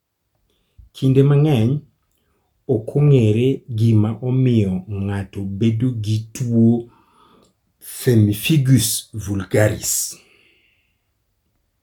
Kinde mang�eny, ok ong�ere gima omiyo ng�ato bedo gi tuo pemphigus vulgaris.